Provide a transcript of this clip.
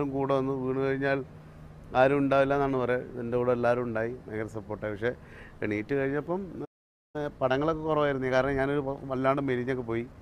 കൂടെ വന്നു വീണു കഴിഞ്ഞാൽ ആരും ഉണ്ടാവില്ല എന്നാണ് പറയുക എൻ്റെ കൂടെ എല്ലാവരും ഉണ്ടായി ഭയങ്കര സപ്പോർട്ടായി പക്ഷേ എണീറ്റ് കഴിഞ്ഞപ്പം പടങ്ങളൊക്കെ കുറവായിരുന്നു കാരണം ഞാനൊരു വല്ലാണ്ട് മെലിഞ്ഞൊക്കെ പോയി